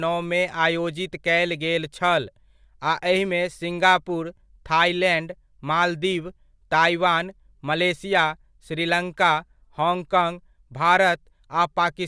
नओमे आयोजित कयल गेल छल, आ एहिमे Singapore, Thailand, Maldives, Taiwan, Malaysia, Sri Lanka, Hong Kong, Bharat, आ